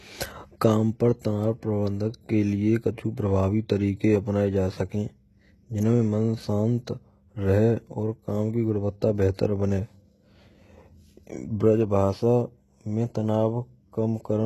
Kaam par tanav prabahndhan ke lie kachhu prabhaavee taarike apane ja sake Jinheme man shaant rahe aur kaam kee gunavatta behatar bane. Braj bhaasha mein tanav km karan